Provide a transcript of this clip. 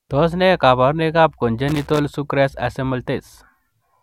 Tos ne kabarunoik ap konjinetol sukres isomltes